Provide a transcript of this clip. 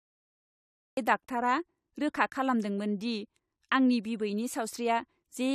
बे डाक्टारा रोखा खालामदोंमोन दि आंनि बिबैनि सावस्रियाव